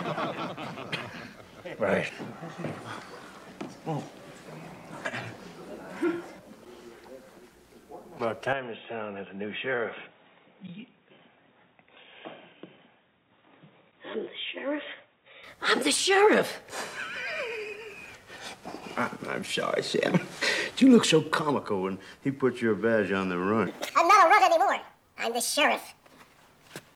right. Oh. about time this town had a new sheriff. I'm the sheriff. I'm the sheriff. I'm sorry, Sam. You look so comical when he puts your badge on the run. I'm not a run anymore. I'm the sheriff.